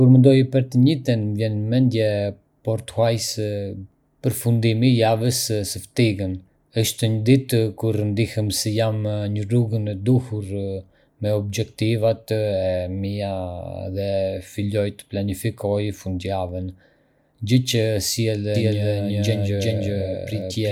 Kur mendoj për të enjten, më vjen në mendje pothuajse përfundimi i javës së ftigën. Është një ditë kur ndihem se jam në rrugën e duhur me objektivat e mia dhe filloj të planifikoj fundjavën, gjë që sjell një ndjenjë pritjeje.